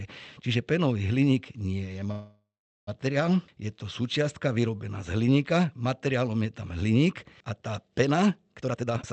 Čiže penový hliník nie je materiál, je to súčiastka vyrobená z hliníka, materiálom je tam hliník a tá pena ktorá teda